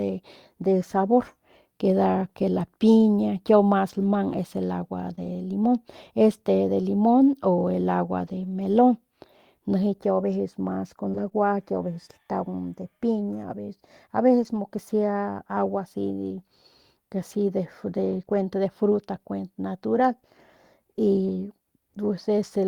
de sabor que la piña kiau mas lmang es el agua de limon este de limon o el agua de melon nijiy kiau a veces kun lagua kiau a veces lataung de piña o aveces que sea agua asi de fre asi de fruta kuent natural y pues es el